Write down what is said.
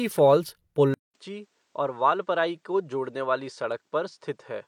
Falls Pollachi और वालपराई को जोड़ने वाली सड़क पर स्थित है।